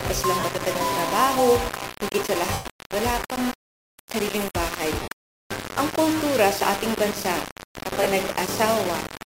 pa silang matatag na trabaho, higit sa lahat, wala pang sariling bahay. Ang kultura sa ating bansa, kapag nag-asawa,